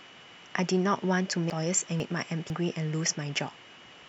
I did not want to make my employers angry and lose my job